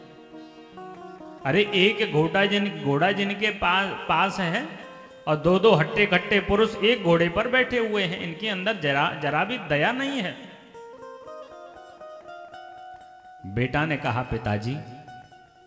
अरे एक घोड़ा जिन घोड़ा जिनके पास पास है और दो दो हट्टे कट्टे पुरुष एक घोड़े पर बैठे हुए हैं इनके अंदर जरा जरा भी दया नहीं है बेटा ने कहा पिताजी